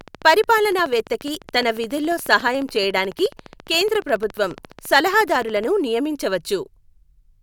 పరిపాలనవేత్తకి తన విధుల్లో సహాయం చేయడానికి కేంద్ర ప్రభుత్వం సలహాదారులను నియమించవచ్చు.